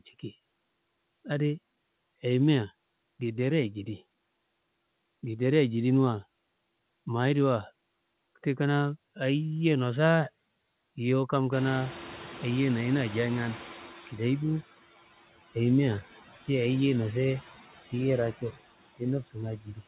ciki, adi ayimia ngederiyayi jidi ngederiyayi jidinua, mayediwa ti kanaa ayiye nosua yuwu kam kanaa ayiye noyina jengan kideyi bo, ayimia ti ayiye nosuye, ayiye racu ti nafsingayi jidi.